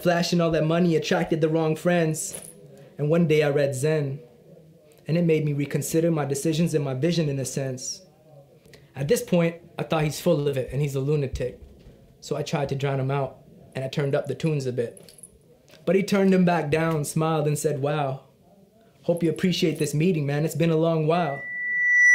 flashing all that money attracted the wrong friends. And one day I read Zen, and it made me reconsider my decisions and my vision in a sense. At this point, I thought he's full of it and he's a lunatic, so I tried to drown him out and I turned up the tunes a bit. But he turned them back down, smiled, and said, Wow, hope you appreciate this meeting, man. It's been a long while.